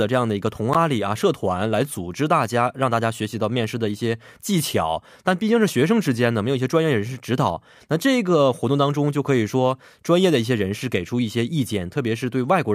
的这样的一个同阿里啊社团来组织大家，让大家学习到面试的一些技巧。但毕竟是学生之间呢，没有一些专业人士指导，那这个活动当中就可以说专业的一些人士给出一些意见，特别是对外国